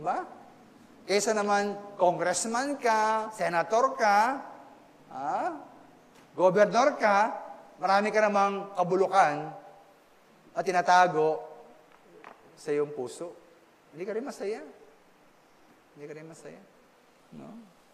ba? Kaysa naman, congressman ka, senator ka, ha? gobernador ka, marami ka namang kabulukan at tinatago sa iyong puso. Hindi ka rin masaya. Hindi ka rin masaya. No?